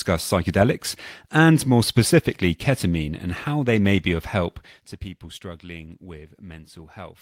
discuss psychedelics and more specifically ketamine and how they may be of help to people struggling with mental health.